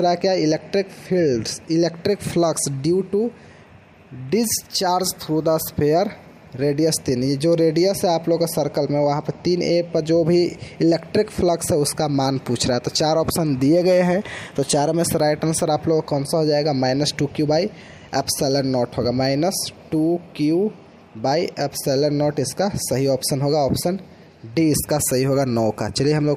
रहा है क्या electric fields electric flux due to discharge through the sphere radius तीन ये जो रेडियस है आप लोग का सर्कल में वहाँ पर तीन ए पर जो भी इलेक्ट्रिक फ्लक्स है उसका मान पूछ रहा है तो चार ऑप्शन दिए गए हैं तो चारों में से राइट आंसर आप लोगों का कौन सा हो जाएगा minus two Q by epsilon not होगा minus two Q by epsilon not इसका सही ऑप्शन होगा ऑप्शन डी इसका सही होगा नौ का चलिए हम लोग